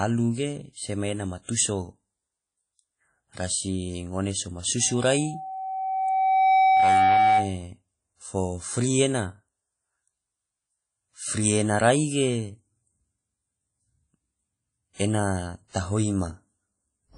alu ge sema ena ma tuso, rasi ngone so masusu rai rai ngone fo fri ena, fri ena rai ge ena ta hoi ma.